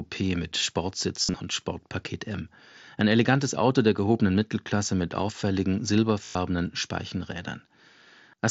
Coupé mit Sportsitzen und Sportpaket M. Ein elegantes Auto der gehobenen Mittelklasse mit auffälligen silberfarbenen Speichenrädern. Als